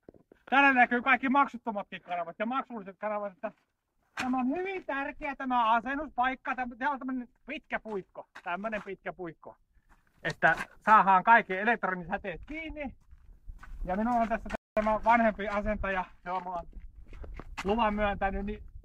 täällä näkyy kaikki maksuttomatkin kanavat ja maksulliset kanavat. Että tämä on hyvin tärkeä tämä asennuspaikka. Tämä on tämmöinen pitkä puikko, tämmöinen pitkä puikko. Että saadaan kaikki elektroniset kiinni. Ja minulla on tässä tämä vanhempi asentaja, se on luvan myöntänyt, niin